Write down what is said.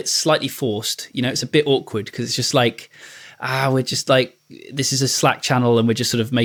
it slightly forced. You know, it's a bit awkward because it's just like, ah, we're just like this is a Slack channel and we're just sort of